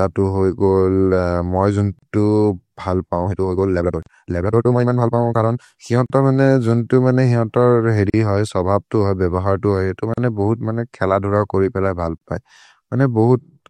तु होइ गोल् मोइ जुन्तु फल् पौन्, हेतु होइ गोल् लब्रदोर्। लब्रदोर् तु मोइ मन् फल् पौन् करन् किहोन्त मने जुन्तु मने जुन्तर् हेरि होइ, सबब् तु होइ, बेबहर् तु होइ, एतु मने बोहुत् मने खेल दोर कोरि पेलै फल् पए, मने बोहुत्